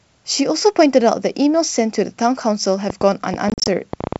she also pointed out that emails sent to the Town Council have gone unanswered